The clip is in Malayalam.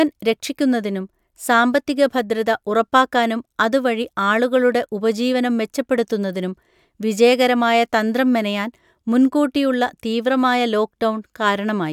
രക്ഷിക്കുന്നതിനും, സാമ്പത്തിക ഭദ്രത ഉറപ്പാക്കാനും അതു വഴി ആളുകളുടെ ഉപജീവനം മെച്ചപ്പെടുത്തുന്നതിനും വിജയകരമായ തന്ത്രം മെനയാൻ, മുൻക്കൂട്ടിയുള്ള തീവ്രമായ ലോക്ക്ഡൗൺ കാരണമായി